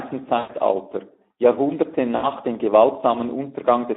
Zeitalter, Jahrhunderte nach dem gewaltsamen Untergang des